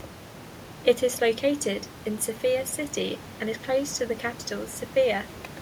It is located in Sofia city and is close to the capital Sofia.